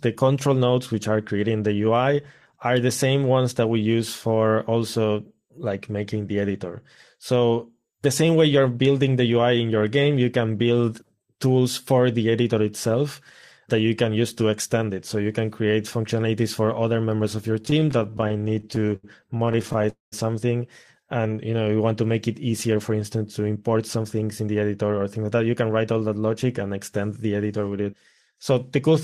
the control nodes, which are creating the UI, are the same ones that we use for also like making the editor. So the same way you're building the UI in your game, you can build tools for the editor itself that you can use to extend it. So you can create functionalities for other members of your team that might need to modify something. And you know, you want to make it easier, for instance, to import some things in the editor or things like that. You can write all that logic and extend the editor with it. So the cool